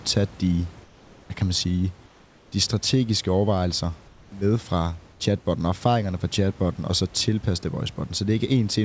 tage de, hvad kan man sige, de strategiske overvejelser med fra chatbotten og erfaringerne fra chatbotten, og så tilpasse det voicebotten. Så det er ikke én til